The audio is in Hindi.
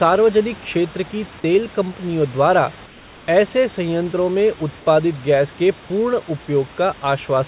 सार्वजनिक क्षेत्र की तेल कंपनियों द्वारा ऐसे संयंत्रों में उत्पादित गैस के पूर्ण उपयोग का आश्वासन